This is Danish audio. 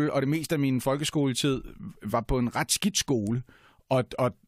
og det meste af min folkeskoletid var på en ret skidt skole. Og, og,